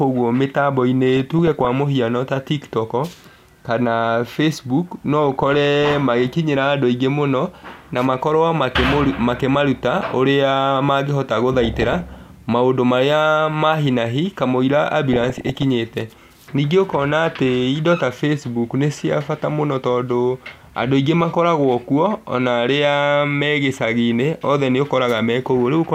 ũguo mĩtambo-inĩ, tuge kwa mũhiano ta TikTok kana Facebook, no ũkore magĩkinyĩra andũ aingĩ mũno na makorwo makĩmaruta ũrĩa mangĩhota gũthaitĩra maũndũ marĩa ma hi na hi, kamũira ambulance ĩkinyĩte. Ningĩ ũkona atĩ indo ta Facebook nĩ cia bata mũno tondũ andũ aingĩ makoragwo kuo ona arĩa me gĩcagi-inĩ, othe nĩ ũkoraga me kũu, rĩu ũkona